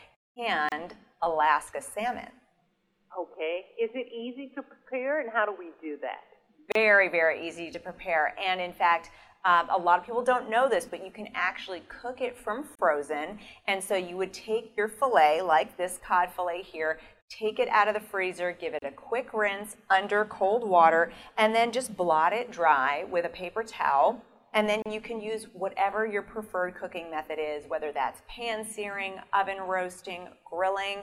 canned Alaska salmon. Okay. Is it easy to prepare and how do we do that? Very, very easy to prepare. And in fact, um, a lot of people don't know this, but you can actually cook it from frozen. And so you would take your filet, like this cod filet here, take it out of the freezer, give it a quick rinse under cold water, and then just blot it dry with a paper towel. And then you can use whatever your preferred cooking method is, whether that's pan searing, oven roasting, grilling,